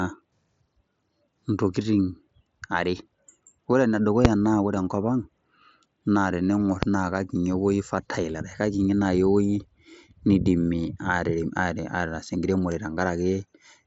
intokiting' are. Ore enedukuya na ore enkop ang',na tening'or na kakinyi ewoi fertile. Kakinyi nai ewoi nidimi aterem ataas enkiremore tenkaraki